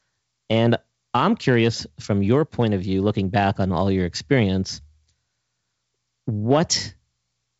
And I'm curious from your point of view, looking back on all your experience, what